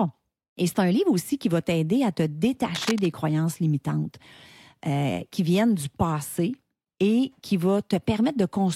Et c'est un livre aussi qui va t'aider à te détacher des croyances limitantes euh, qui viennent du passé et qui va te permettre de